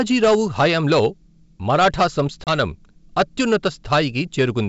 బాలాజీరావు హయాంలో మరాఠా సంస్థానం అత్యున్నత స్థాయికి చేరుకుంది.